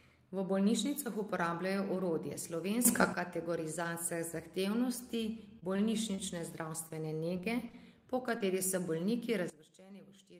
V bolnišnicah uporabljajo orodje Slovenska kategorizacija zahtevnosti bolnišnične zdravstvene nege, po kateri so bolniki razvrščeni v štiri